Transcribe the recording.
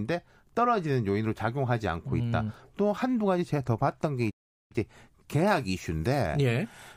아닌데 떨어지는 요인으로 작용하지 않고 있다. 음. 또 한두 가지 제가 더 봤던 게 이제 계약 이슈인데 예. 계약